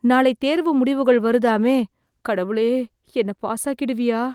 நாளை தேர்வு முடிவுகள் வருதாமே... கடவுளே என்னை பாஸாக்கிடுவியா...